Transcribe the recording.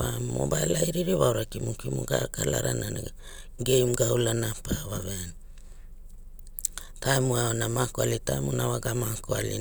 wa mobileai ririwa aura kimukim ga kalarana ne gave gavulana pa wa veaina taimu e aona mako ali taimuna wa ga mako alina